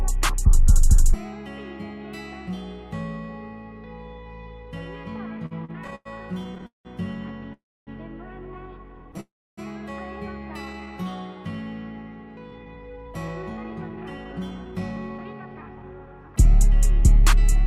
Thank you.